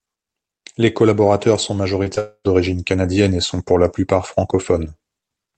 Les collaborateurs sont majoritairement d'origine canadienne et sont pour la plupart francophones.